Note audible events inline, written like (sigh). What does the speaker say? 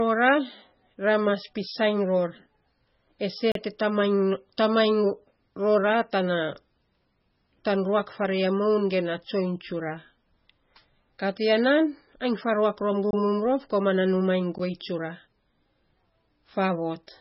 rora ra mas pisainy ror e see te tamainy (hesitation) rora tana tan ruak faarei a moun ge na tsoiny tsura. Ka tiya nan ain faruak rom gumgum rof tana numaa iny guei tsura faavot